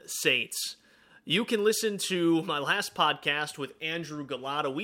Saints. You can listen to my last podcast with Andrew Galata. We